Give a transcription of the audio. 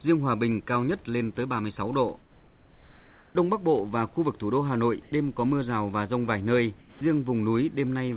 riêng Hòa Bình cao nhất lên tới 36 độ. Đông Bắc Bộ và khu vực thủ đô Hà Nội đêm có mưa rào và rông vài nơi, riêng vùng núi đêm nay